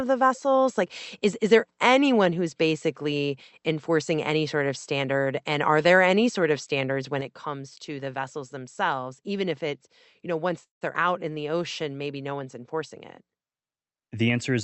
of the vessels? Like, is, is there anyone who's basically enforcing any sort of standard? And are there any sort of standards when it comes to the vessels themselves, even if it's, you know, once they're out in the ocean, maybe no one's enforcing it? The answer is there's